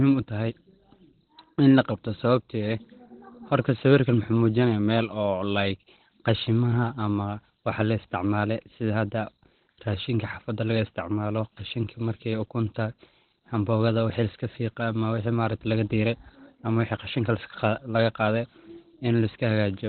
muhiim utahay in laqabto sababta oo ah horta sawiirkan wuxuu mujinaaya meel oo qashimaha ama waxa laisticmaale, sidha hada rashinka xafada laga isticmaalo, qashinka ukunta, ambooga waxeey iska fiiqan ama wixi maaragte laga diire, ama wixi qashinka laga qaade in laiska hagaajiyo,